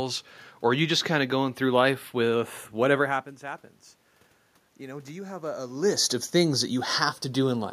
goals, or are you just kind of going through life with whatever happens, happens? You know, do you have a, a list of things that you have to do in